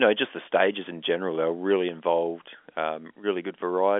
know, just the stages in general. They were really involved, um, really good variety,